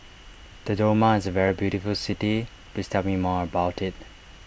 Dodoma is a very beautiful city please tell me more about it